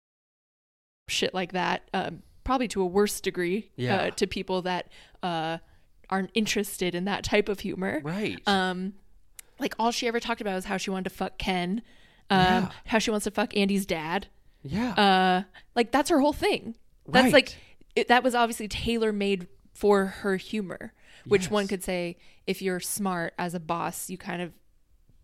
and saying fucked yeah. up shit like that. Um, probably to a worse degree uh, yeah. uh, to people that uh, aren't interested in that type of humor. Right. Um, like all she ever talked about was how she wanted to fuck Ken, um, yeah. how she wants to fuck Andy's dad. Yeah. Uh, like that's her whole thing. That's right. like it, that was obviously tailor made for her humor, which yes. one could say if you're smart as a boss, you kind of